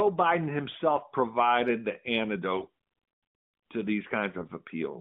Biden himself provided the antidote to these kinds of appeals,